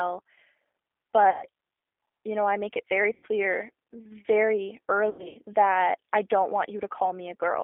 well. But, you know, I make it very clear very early that I don't want you to call me a girl.